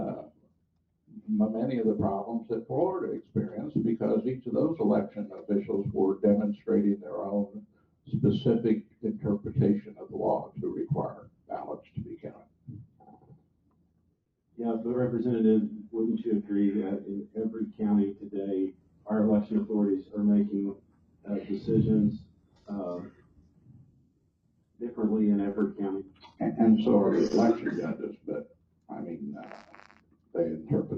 uh, many of the problems that Florida experienced because each of those election officials were demonstrating their own specific interpretation of the law to require ballots to be counted. Yeah, but Representative, wouldn't you agree that in every county today, our election authorities are making uh, decisions um, differently in every county? And, and so are the election judges, but I mean, uh, they interpret